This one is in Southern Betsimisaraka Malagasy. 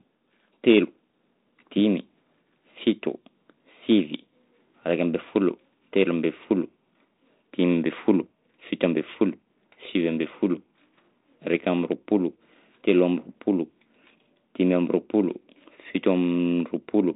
telo, dimy, fito, sivy, raika amby folo, telo amby folo, dimy amby folo, fito amby folo, sivy amby folo, raika amby roapolo, telo amby roapolo, dimy amby roapolo, fito am'roapolo,